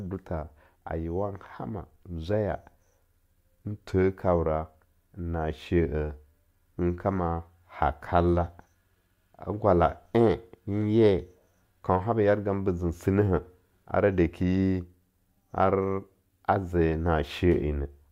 do tha yeowan hama zwaya enthwe kabra n na she-eh tun kama ha kalla, a gwalan ye kaunha ba yargame bezen sineh heh ara daki ar azena she-eh ne,